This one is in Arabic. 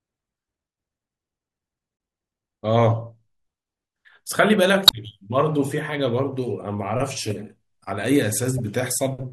اه بس خلي بالك يعني برضو في حاجة برضو أنا ما أعرفش على أي أساس بتحصل